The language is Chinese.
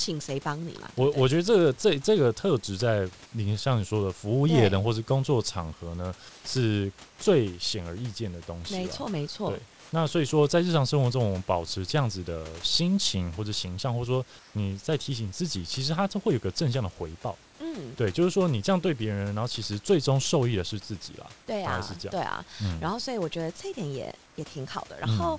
请谁帮你嘛？我我觉得这个这这个特质在你像你说的服务业的或是工作场合呢，是最显而易见的东西。没错，没错。对。那所以说，在日常生活中，保持这样子的心情或者形象，或者说你在提醒自己，其实它都会有个正向的回报。嗯，对，就是说你这样对别人，然后其实最终受益的是自己了。对啊，是这样，对啊。然后所以我觉得这一点也也挺好的。然后